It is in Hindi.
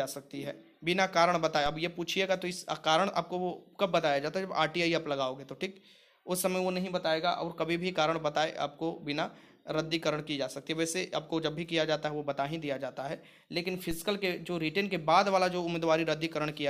सकती है बिना कारण बताए अब ये पूछिएगा तो इस कारण आपको वो कब बताया जाता है जब आर आप लगाओगे तो ठीक उस समय वो नहीं बताएगा और कभी भी कारण बताए आपको बिना रद्दीकरण की जा सकती है वैसे आपको जब भी किया जाता है वो बता ही दिया जाता है लेकिन फिजिकल के जो रिटर्न के बाद वाला जो उम्मीदवारी रद्दीकरण किया